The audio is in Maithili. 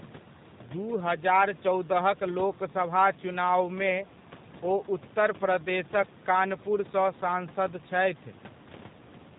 दू हजार चौदहक लोकसभा चुनावमे ओ उत्तर प्रदेशक कानपुर सँ सांसद छथि।